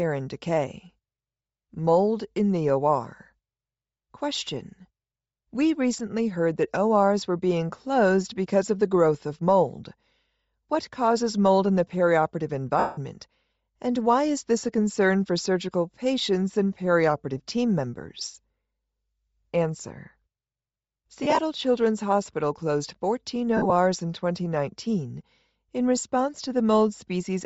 Karen DeKay. Mold in the OR. Question. We recently heard that ORs were being closed because of the growth of mold. What causes mold in the perioperative environment, and why is this a concern for surgical patients and perioperative team members? Answer. Seattle Children's Hospital closed 14 ORs in 2019 in response to the mold species